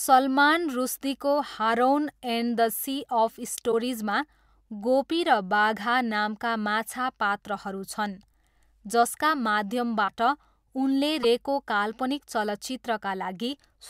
सलमान रुस्दीको 'Haroun and the sea of stories' मा गोपी र बाघा नामका माछा पात्रहरू छन् जसका माध्यमबाट उनले रेको काल्पनिक चलचित्रका लागि